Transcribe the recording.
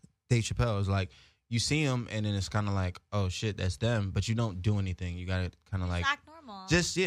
Dave Chappelle, it's like you see them and then it's kind of like, oh shit, that's them. But you don't do anything. You gotta kind of like act normal. Just yeah,